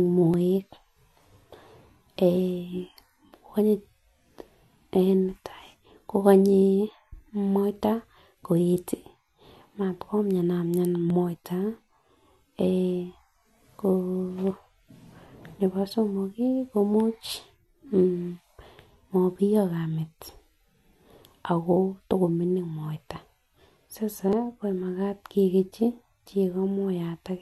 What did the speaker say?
moek. Eeh netai kokonye moita koet tii anan komianamian moita, nebo somok kii ko much mobiyo kamet ako takomingin moita sasa ko makat kekerchin cheko moyato